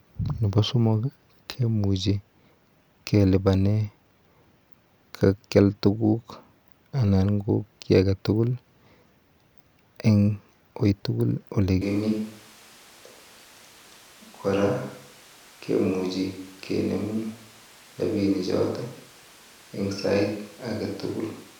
nebo somok kimuchi kelibanen kakial tukuk anan ko kii aketukul eng uitukul olekimi, kora kimuchi kinem rabini chotet eng sait aketukul.